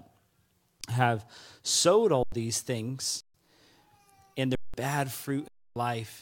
have sowed all these things and they're bad fruit life